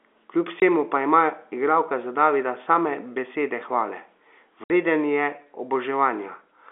Kljub vsemu pa ima igralka za Davida same besede hvale: "Vreden je oboževanja.